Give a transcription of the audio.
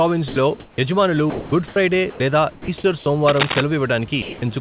ప్రోవిన్సులో, 'యజమానులు Good Friday లేదా Easter సోమవారం సెలవు ఇవ్వడానికి